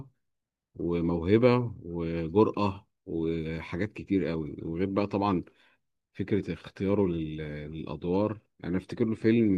وموهبة وجرأة وحاجات كتير قوي وغير بقى طبعا فكرة اختياره لل- للأدوار أنا أفتكر له فيلم